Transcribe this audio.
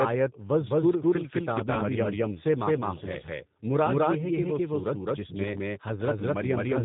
آیت "وَاذٔکُرٔ فِی الکِتٰبِ مَرْیَم" سے ماخوذ ہے، مراد یہ ہے کہ وہ سورت جس میں حضرت مریم کا